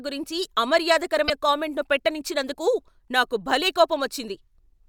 గురించి అమర్యాదకరమైన కామెంట్ను పెట్టనిచ్చినందుకు నాకు భలే కోపమొచ్చింది.